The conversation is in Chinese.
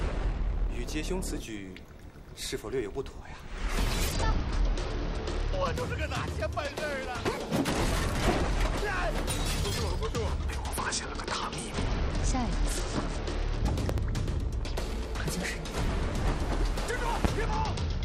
与杰兄此举是否略有不妥呀？我就是个拿钱办事儿的。